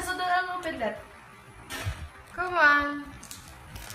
so I'll open that. Come on.